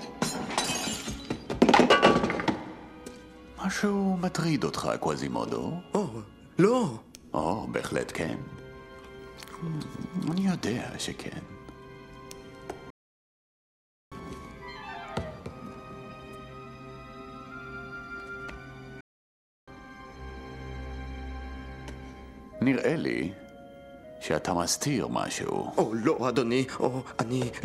משהו מטריד אותך, קוואזימודו? או, לא. או, בהחלט כן. אני יודע שכן. נראה לי שאתה מסתיר משהו. או, לא, אדוני, או, אני